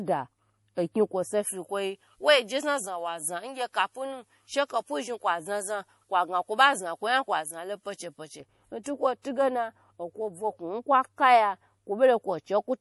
kada okni kwo sofi nkwo woi jezeza waza inge kapunu she kapu zhn kwa za za kwage kwo ba za kwo yan kwa za ntigena okwo bwoku kwo bolo kwoche nkuta